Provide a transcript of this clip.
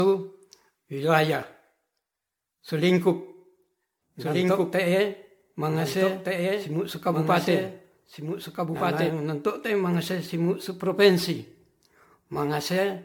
su' wilayah sulingkup nagkop te'e mangase semu sekabupaten naya natute mangese simu'su propensi mangase